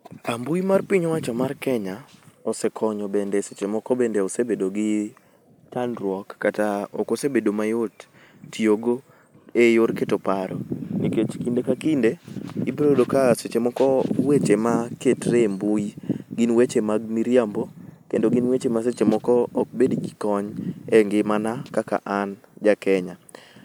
Ah mbui mar piny owacho mar Kenya osekonyo bende seche moko bende osebedo gi chandruok kata okosebedo mayot tiyogo e yor keto paro. Nikech kinde ka kinde ibroyudo ka seche moko weche maketre e mbui gin weche mag miriambo, kendo gin weche ma seche moko ok bed gi kony e ngimana kaka an ja Kenya.